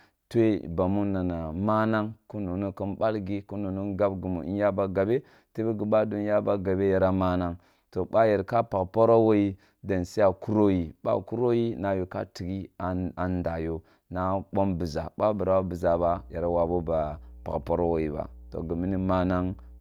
thee bamu nana manang ki na na kenbalgikeni no ngab gumu nyaba gabe tebe go ba do nyaba gabe yara manang to ba yer ka pakh poro wo iye dense a kuro yi bo a kuro yi na yi ka tighi a a nda yo na bom biʒa boa bira wo biʒa ba yana wabu ba pakh poro wo yi ba to gimi ni manang